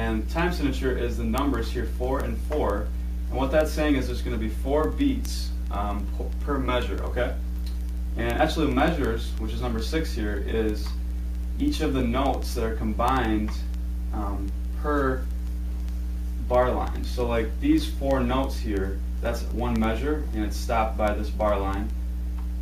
And time signature is the numbers here, four and four, and what that's saying is there's going to be four beats um, per measure. Okay, and actually measures, which is number six here, is each of the notes that are combined um, per bar line. So like these four notes here, that's one measure and it's stopped by this bar line.